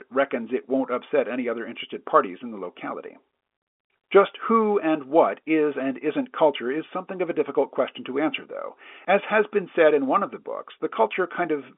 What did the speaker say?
reckons it won't upset any other interested parties in the locality. Just who and what is and isn't culture is something of a difficult question to answer, though. As has been said in one of the books, the culture kind of